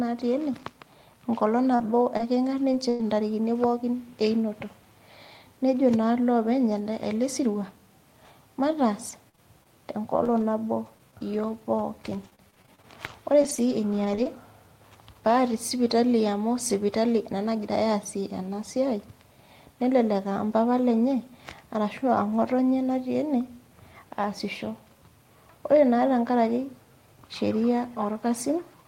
natii ene, enkolong nabo ake etijing'a ninche intarikini pookin einoto. Nejo naa loopeny ele sirua, mataas tenkolong nabo iyiok pookin. Ore si eniare, pa tesipitali amu sipitali ena nagirai aasie enasiai, nelelek ah mpapa lenye arashua ng'otonye natii ene, aasisho. Ore naa tenkaraki sheria orkasin,